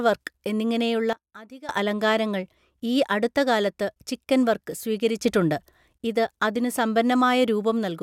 Work എന്നിങ്ങനെയുള്ള അധിക അലങ്കാരങ്ങൾ ഈ അടുത്ത കാലത്ത് ചിക്കൻ വർക്ക് സ്വീകരിച്ചിട്ടുണ്ട്, ഇത് അതിനു സമ്പന്നമായ രൂപം നൽകുന്നു.